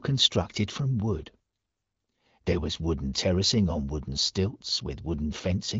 constructed from wood. There was wooden terracing on wooden stilts with wooden fencing.